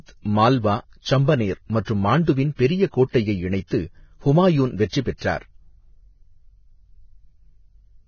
மால்வா, சம்பனேர் மற்றும் மாண்டுவின் பெரிய கோட்டையை இணைத்து ஹுமாயூன் வெற்றி பெற்றார்.